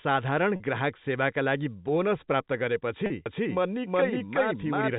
असाधारण ग्राहक सेवाका लागि बोनस प्राप्त गरेपछि म निकै माथि